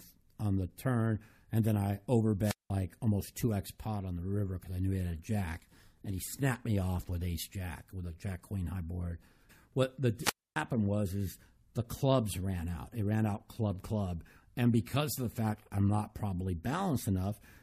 on the turn, and then I overbet like almost two x pot on the river because I knew he had a jack, and he snapped me off with ace jack with a jack queen high board, what the happened was is the clubs ran out. It ran out club club, and because of the fact I'm not probably balanced enough,